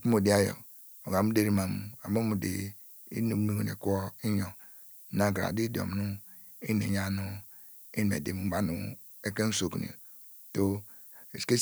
eni me dia oyor ovam mu deri nam mu dor abo okunu mu deri di inum nu ni wane kwo inyor ina kre adu idiom nu eni eyan nu em me di mu banu ekein usokunu yor esikese